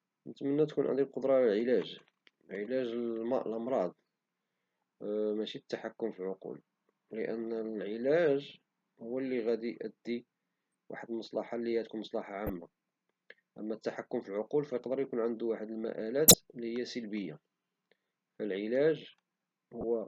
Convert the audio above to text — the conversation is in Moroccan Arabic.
أتمنى تكون عندي القدرة على العلاج علاج الأمراض ماشي التحكم في العقول لأن العلاج هو اللي غادي يأدي واحد المصلحة لي هي مصلحة عامة أما التحكم في العقول فيقدر يكون عندو واحد المقالات لي هي سلبية فالعلاج هو